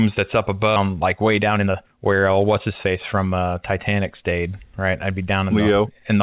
that's up above down, like way down in the where oh, what's his face from uh, Titanic stayed, right? I'd be down in Leo. the in the